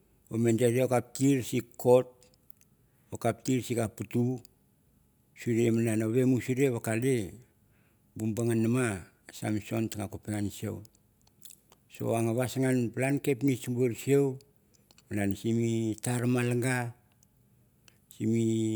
or kap dere or kap tir sim kot tir siga putu sru ne te or te vamusuri vakali bu nama samson ta rengan sim so a vagangan palang kenitch sui malan sim tar manlaga sim